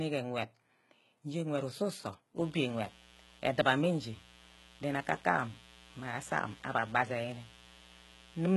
ke ngwed, nde ngwed osusor obio ngwed, adumame nje, den akakam mme asa sor agbe asia nne nnim